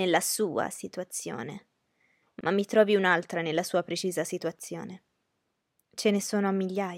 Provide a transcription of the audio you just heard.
nella sua situazione. Ma mi trovi un'altra nella sua precisa situazione. Ce ne sono a migliaia.